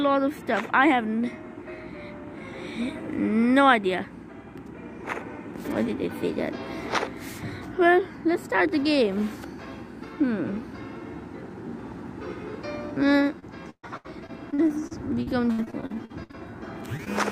lot of stuff. I have no idea. Why did they say that? Well, let's start the game. Hmm. Uh, let's become this one.